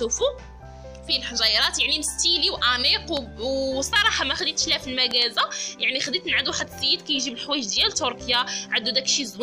كتشوفوا فيه الحجيرات يعني مستيلي وانيق وصراحه ما خديتش لا في المكازه يعني خديت من عند واحد السيد كيجيب كي الحوايج ديال تركيا عندو داكشي زوين